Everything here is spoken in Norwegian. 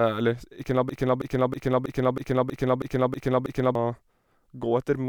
Eller, s ikke en labyrint, å gå etter